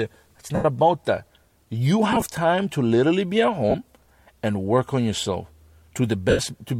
It's not about that. You have time to literally be at home and work on yourself to the best to